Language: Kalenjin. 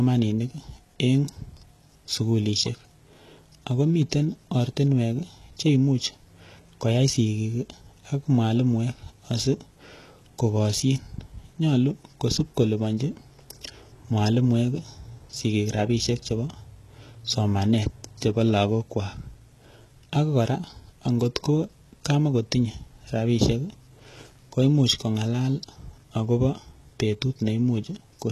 kipsomaninik en sukulisiek ako miten ortinwek Che Imuch koyai sigik ak mwalimuek asi kogosyin nyolu kosib kolipanji mwalimuek sigik rabisiek chebo somanet chebo lagokwak ak kora angot kama kotinyei rabisiek ko Imuch kongalal agobo betut ne Imuch